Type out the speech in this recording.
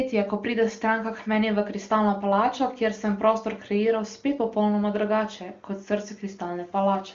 ko pride stranka k meni v Kristalno palačo, kjer sem prostor kreiral spet popolnoma drugače, kot srce Kristalne palače.